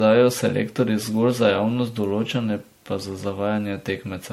dajo selektorji zgolj za javnost, določene pa za zavajanje tekmecev.